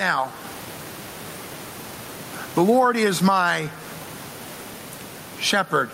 now. The Lord is my shepherd.